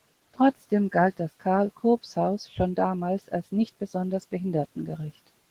Trotzdem galt das Carl-Koops-Haus schon damals als nicht besonders behindertengerecht.